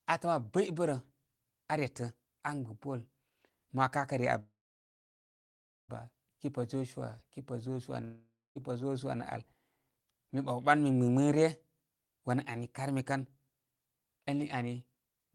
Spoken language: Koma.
əm abəy bə'rə a retə agbɨ ball. ma 'wakə akə re abə haba keeper joshua, keeper joshua keeper joshua nə' al. Mi ɓawɓan mi gbɨgbɨnn ryə. wanən ani krmi kan. Anniŋani